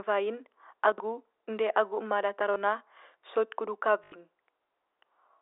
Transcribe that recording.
wai'n agu ende agu ema data rona sot kudu kawing.